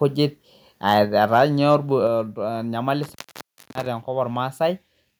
nkujit etaa ninye enyamali tenkop olmaasai